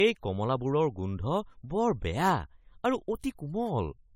সেই কমলাবোৰৰ গোন্ধ বৰ বেয়া আৰু অতি কোমল।